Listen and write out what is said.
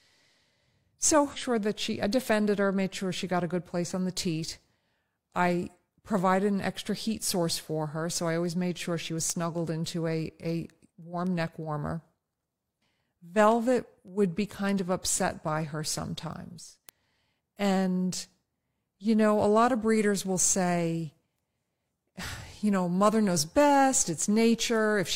So, sure that she, I defended her, made sure she got a good place on the teat. I provided an extra heat source for her, so I always made sure she was snuggled into a, a warm neck warmer. Velvet would be kind of upset by her sometimes. And, you know, a lot of breeders will say, you know, mother knows best, it's nature, if